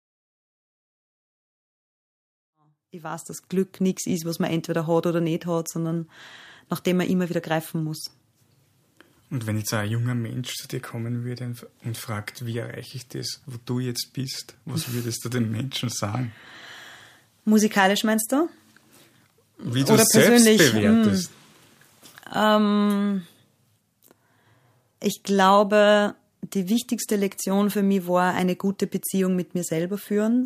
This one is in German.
verlangen werde, damit ich eben glücklich sein kann. Ich weiß, dass Glück nichts ist, was man entweder hat oder nicht hat, sondern nachdem man immer wieder greifen muss. Und wenn jetzt ein junger Mensch zu dir kommen würde und fragt, wie erreiche ich das, wo du jetzt bist, was würdest du den Menschen sagen? Musikalisch meinst du? Wie du Oder persönlich, selbst bewertest. Hm. Ähm, ich glaube, die wichtigste Lektion für mich war, eine gute Beziehung mit mir selber führen,